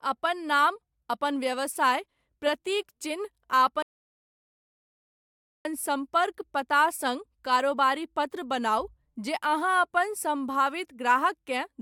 अपन नाम, अपन व्यवसाय, प्रतीक चिह्न आ अपन सम्पर्क पता सङ्ग कारोबारी पत्र बनाउ जे अहाँ अपन सम्भावित ग्राहककेँ